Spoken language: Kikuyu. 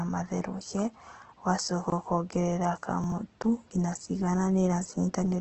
matherũke, ũgacoka ũkongerera kamũtu, nginya ciganĩra ũrĩa